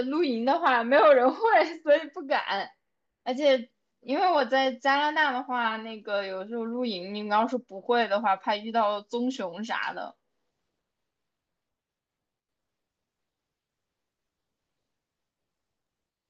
露营的话没有人会，所以不敢。而且因为我在加拿大的话，那个有时候露营，你要是不会的话，怕遇到棕熊啥的。